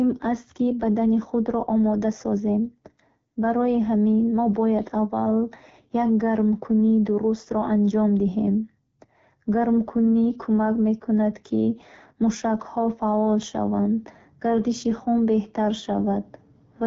аст, ки бадани худро омода созем. Барои ҳамин, мо бояд аввал як гармикунии дурустро анҷом диҳем. Гармикунӣ кӯмак мекунад, ки мушакҳо фаъол шаванд, гардиши хун беҳтар шавад ва